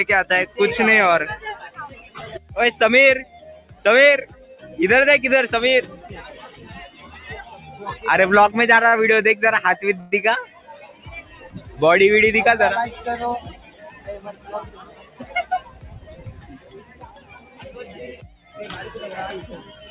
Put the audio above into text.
लेके आता है कुछ नहीं और ओए समीर समीर इधर देख इधर समीर अरे ब्लॉग में जा रहा वीडियो देख जरा हाथ भी दिखा बॉडी वीडियो दिखा जरा